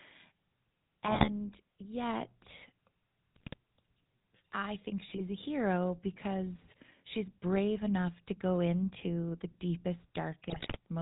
and yet i think she's a hero because She's brave enough to go into the deepest, darkest,